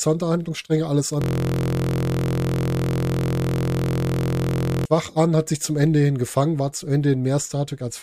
interessante Handlungsstränge, alles andere schwach an, hat sich zum Ende hin gefangen, war zu Ende hin mehr Star Trek als